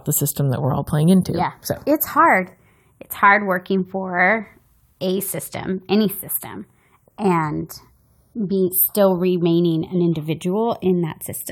the system that we're all playing into. Yeah. So it's hard. It's hard working for a system, any system, and be still remaining an individual in that